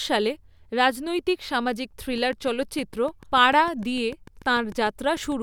সালে রাজনৈতিক সামাজিক থ্রিলার চলচ্চিত্র ‘পাড়া’ দিয়ে তাঁর যাত্রা শুরু।